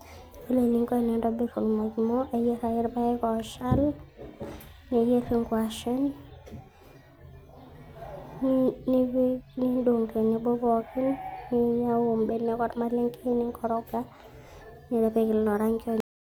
Ore eninko tenintobir ormokimo naa iyier ake irpaek ooshal, niyier inkwashen ,nipik ,nindong' tenebo pookin ,ninyau imbenek ormalenke ,ninkoroga ,nepik ilo rangi